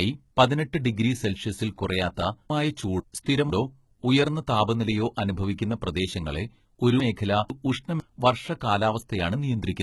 പതിനെട്ട്‌ ഡിഗ്രി സെൽഷ്യസിൽ കുറയാത്ത സ്ഥിരമായ ചൂടോ ഉയർന്ന താപനിലയോ അനുഭവിക്കുന്ന പ്രദേശങ്ങളെ ഒരു ഉഷ്ണമേഖലാ വര്‍ഷകാലാവസ്ഥയാണ് നിയന്ത്രിക്കുന്നത്.